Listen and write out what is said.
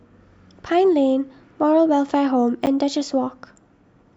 Pine Lane Moral Welfare Home and Duchess Walk